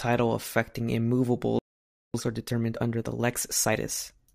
title affecting immovables are determined under the "lex situs".